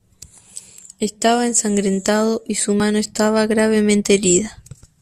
Estaba ensangrentado y su mano estaba gravemente herida.